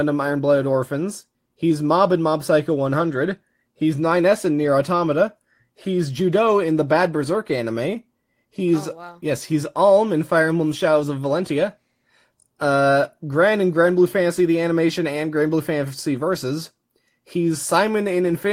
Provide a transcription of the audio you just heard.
Gundam Iron Blooded Orphans. He's Mob in Mob Psycho 100. He's 9S in NieR Automata. He's Judeau in the Bad Berserk anime. He's oh, wow. yes, he's Alm in Fire Emblem Shadows of Valentia. Uh, Gran in Granblue Fantasy the animation and Granblue Fantasy Versus. He's Simon in Infinity